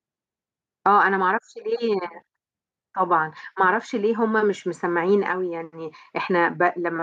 اه انا معرفش ليه طبعا معرفش ليه هما مش مسمعين قوي يعني احنا ب... لما